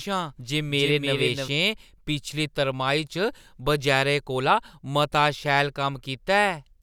आं जे मेरे नवेशें पिछली तरमाही च बजारै कोला मता शैल कम्म कीता ऐ।